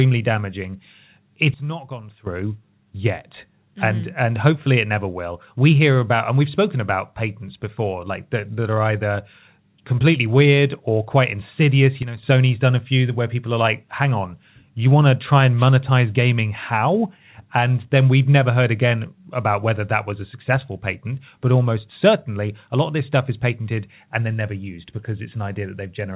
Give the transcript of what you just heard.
damaging. It's not gone through yet. Mm. And and hopefully it never will. We hear about and we've spoken about patents before, like that that are either completely weird or quite insidious. You know, Sony's done a few where people are like, hang on, you want to try and monetize gaming how? And then we've never heard again about whether that was a successful patent, but almost certainly a lot of this stuff is patented and then never used because it's an idea that they've generated